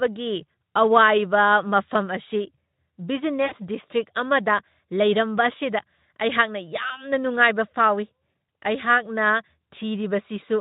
ꯇꯧꯅꯕꯒꯤ ꯑꯋꯥꯏꯕ ꯃꯐꯝ ꯑꯁꯤ ꯕꯤꯖꯤꯅꯦꯁ ꯗꯤꯁꯇ꯭ꯔꯤꯛ ꯑꯃꯗ ꯂꯩꯔꯝꯕ ꯑꯁꯤꯗ ꯑꯩꯍꯥꯛ ꯌꯥꯝꯅ ꯅꯨꯡꯉꯥꯏꯕ ꯐꯥꯎꯢ꯫ ꯑꯩꯍꯥꯛꯅ ꯊꯤꯔꯤꯕꯁꯤꯁꯨ